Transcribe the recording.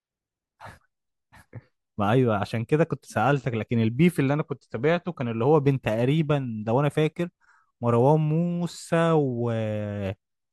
ما أيوه عشان كده كنت سألتك لكن البيف اللي أنا كنت تابعته كان اللي هو بين تقريبا لو أنا فاكر مروان موسى و...